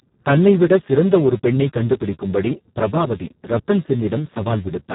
தன்னை விட சிறந்த ஒரு பெண்ணைக் கண்டுபிடிக்கும்படி பிரபாவதி ரத்தன் சென்னிடம் சவால் விடுத்தார்.